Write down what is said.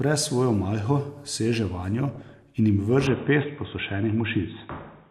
svojo malho, seže vanjo in jim vrže pest posušenih mušic.